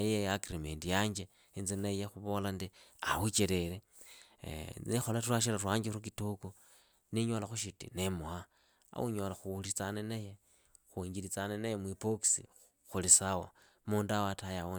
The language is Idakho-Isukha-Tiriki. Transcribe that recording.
naye agreement yanje naye khuvola ndi ahuchilile nikhola ruashara rwanjeuru kitoko ninyola khu shiti nimuha. A unyola khuhulitsane naye khuli sawa.